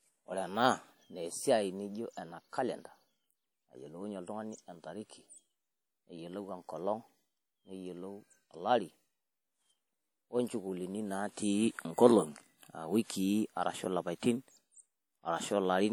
woore enaa naa esiaii nijioo enee calendar nayiolounyiee oltungani entariki neyiolou enkolong neyiolou olari wolnjukulini natii nkolongi aa wikii arashu lapitinin arashu